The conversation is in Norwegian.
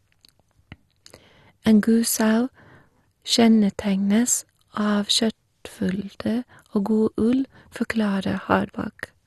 - En god sau kjennetegnes av kjøttfylde og god ull, forklarer Harbakk.